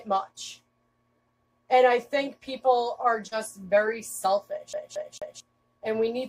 much. And I think people are just very selfish. And we need